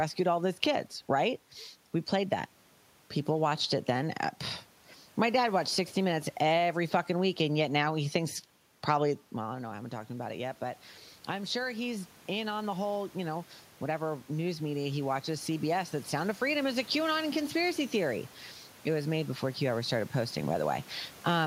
rescued all these kids, right? We played that. People watched it then. Uh, my dad watched 60 Minutes every fucking week, and yet now he thinks probably, well, I don't know, I haven't talked to him about it yet, but I'm sure he's in on the whole, you know, whatever news media he watches, CBS, that Sound of Freedom is a QAnon conspiracy theory. It was made before Q ever started posting, by the way. Um,